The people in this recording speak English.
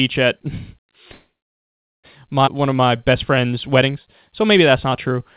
speech at my one of my best friends' weddings. So maybe that's not true.